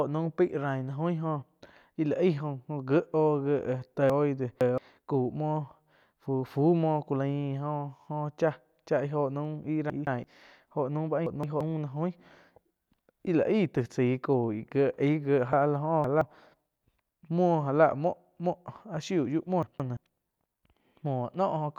naum paih rain naih join jó íh la aih jo-jo gié óh gíe téh oh íh déh kau muoh fu fu muo ku lain jo-jo cháh íh óho naum íh rain óho naum bá ain óho naum naih oin íh láh aig taig tzaih íh coih gie aíh gie já lá áh la jóh mhuo já la muo-muo áh shiu yiu muoh nóh muoh noh óh